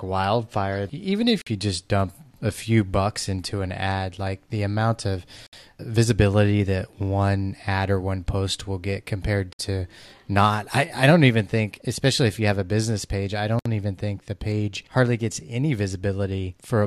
wildfire. Even if you just dump a few bucks into an ad, like the amount of visibility that one ad or one post will get compared to not. I, I don't even think, especially if you have a business page, I don't even think the page hardly gets any visibility for a